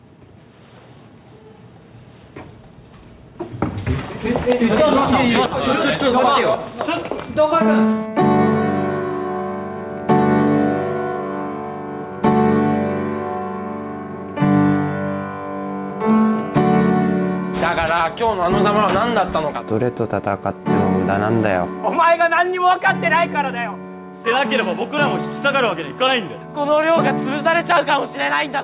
ちょっと待ってよ。どだから今日のあの球は何だったのかどれと戦っても無駄なんだよお前が何にも分かってないからだよでなければ僕らも引き下がるわけにいかないんだよこの量が潰されちゃうかもしれないんだ